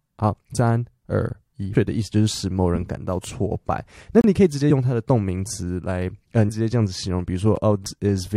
好，三二。以 frustrate 的意思就是使某人感到挫败。那你可以直接用它的动名词来，呃，你直接这样子形容，比如说，哦is